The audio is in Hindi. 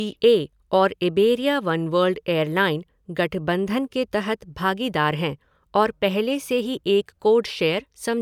ए और इबेरिया वनवर्ल्ड एयरलाइन गठबंधन के तहत भागेदार हैं और पहले से ही एक कोडशेयर